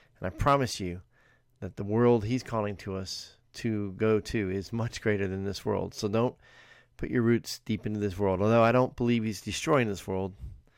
And I promise you that the world He's calling to us to go to is much greater than this world. So don't put your roots deep into this world. Although I don't believe He's destroying this world,